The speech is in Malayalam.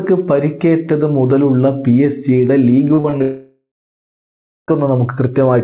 പരിക്കേറ്റത് മുതലുള്ള പി എസ് സിയുടെ ലീഗ് വണ്ണിലെ കണക്കൊന്ന് നമുക്ക് കൃത്യമായിട്ട്